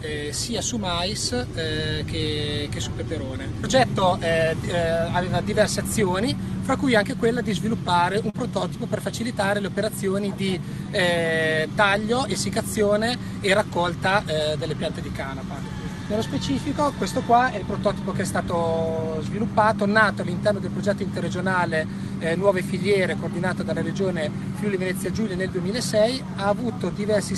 eh, sia su mais eh, che Peterone. Il progetto eh, eh, aveva diverse azioni, fra cui anche quella di sviluppare un prototipo per facilitare le operazioni di eh, taglio, essiccazione e raccolta eh, delle piante di canapa. Nello specifico questo qua è il prototipo che è stato sviluppato, nato all'interno del progetto interregionale eh, Nuove Filiere coordinato dalla regione Friuli Venezia Giulia nel 2006, ha avuto diversi